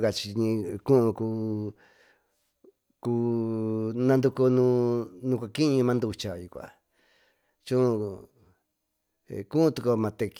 yucua cuna ducuyo nukiñi manducha yucua cubi